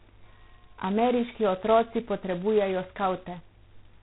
Ameriški otroci potrebujejo skavte!